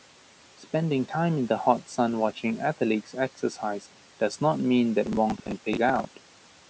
spending time in the hot sun watching athletes exercise does not mean that Wong can pig out